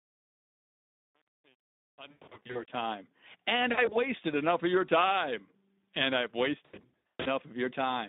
time. And I've wasted enough of your time. And I've wasted enough of your time. And I've wasted enough of your time.